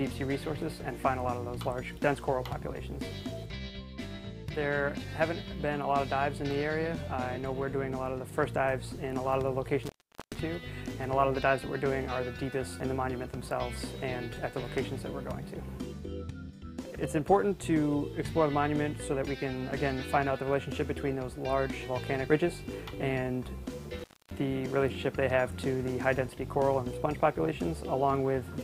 deep sea resources and find a lot of those large dense coral populations. There haven't been a lot of dives in the area. I know we're doing a lot of the first dives in a lot of the locations to, and a lot of the dives that we're doing are the deepest in the monument themselves and at the locations that we're going to. It's important to explore the monument so that we can, again, find out the relationship between those large volcanic ridges and the relationship they have to the high-density coral and sponge populations, along with